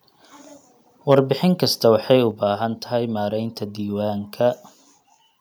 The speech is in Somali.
Warbixin kasta waxay u baahan tahay maaraynta diiwaanka.